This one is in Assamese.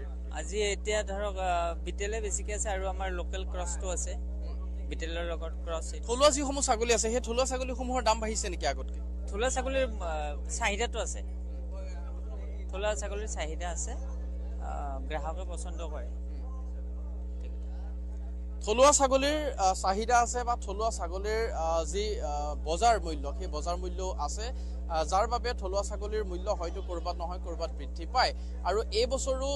আজি এতিয়া ধৰক বিটেলে বেছিকে আছে আৰু আমাৰ লোকেল ক্ৰছটো আছে বিটেলৰ লগত ক্ৰছ থলুৱা যিসমূহ ছাগলী আছে সেই থলুৱা ছাগলীসমূহৰ দাম বাঢ়িছে নেকি আগতকে থলুৱা ছাগলীৰ চাহিদাটো আছে থলুৱা ছাগলীৰ চাহিদা আছে গ্ৰাহকে পচন্দ কৰে থলুৱা ছাগলীৰ চাহিদা আছে বা থলুৱা ছাগলীৰ যি বজাৰ মূল্য সেই বজাৰ মূল্যও আছে যাৰ বাবে থলুৱা ছাগলীৰ মূল্য হয়তো ক'ৰবাত নহয় ক'ৰবাত বৃদ্ধি পায় আৰু এই বছৰো